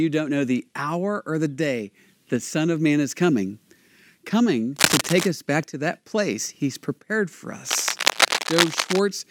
don't know the hour or the day the Son of Man is coming, coming to take us back to that place he's prepared for us. Dov Schwartz